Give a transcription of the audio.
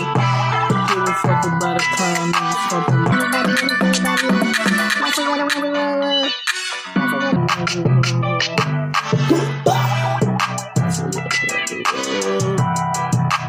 Don't give a fuck about a clown, nigga. Fuck about a body, any big body. Don't forget to want you, whoa, whoa. Don't forget I want you, whoa, whoa.